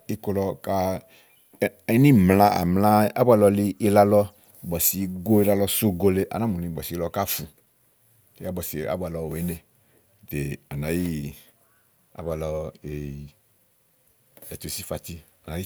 iku lɔ ka èé ni mlàa ka à mla ábua lɔ li ila lɔ bɔ̀sì igo ila lɔ so ògo lèe, à nàáa mù ni bɔ̀sì lɔ ká á fu tè yá bɔ̀sì ábua lɔ wèé ne tè à nàá yìí ábu lɔ é à nà tú si ífati à nàá zi